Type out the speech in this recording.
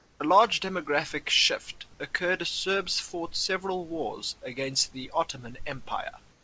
A large demographic shift occurred as Serbs fought several wars against the Ottoman Empire.